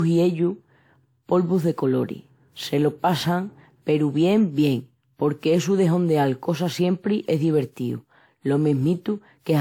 i ellus polvus de coloris. Se lo passan peru bien bien porque essu de hondeal cosas siempri es divertíu lo mesmitu que